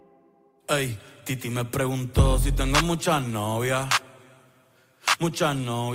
Titi me preguntó si tengo muchas novias. Muchas novias,